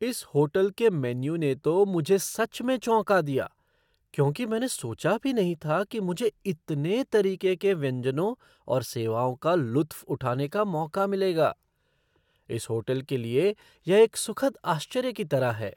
इस होटल के मेन्यू ने तो मुझे सच में चौंका दिया क्योंकि मैंने सोचा भी नहीं था कि मुझे इतने तरीके के व्यंजनों और सेवाओं का लुत्फ़ उठाने का मौका मिलेगा। इस होटल के लिए यह एक सुखद आश्चर्य की तरह है!